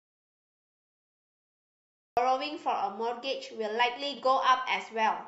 borrowing for a mortgage will likely go up as well